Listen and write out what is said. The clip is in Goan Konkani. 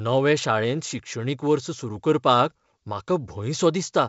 नवे शाळेंत शिक्षणीक वर्स सुरू करपाक म्हाका भंय सो दिसता.